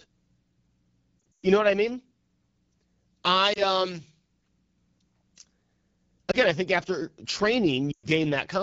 You know what I mean? I um again, I think after training you gain that